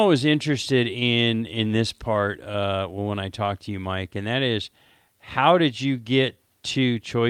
always interested in in this part uh, when i talk to you mike and that is how did you get to choices